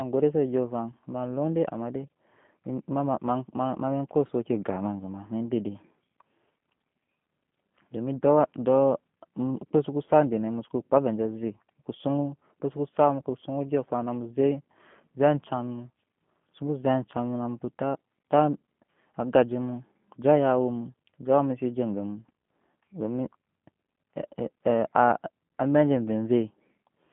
ma gode se ondyɔɔfan ma len de ama emama ze ko soki gapma gema ne dede domin duk awa oke suko sagemu kpaa avɛɛ anje aze kpe sukko sat namu sun ondyɔɔfan namu zek zek anjen mu musubo zek jan mu namu tap agajemu je ayawomu je awa mu su je angemu domin amɛk je awvɛi wɛi.